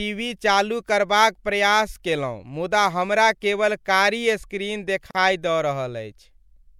TV चालू करबाक प्रयास केलहुँ मुदा हमरा केवल कारी स्क्रीन देखाई दऽ रहल अछि।